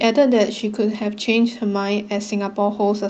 added that she could have changed her mind as Singapore holds a